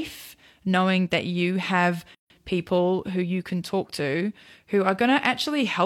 knowing that you have people who you can talk to who are going to actually help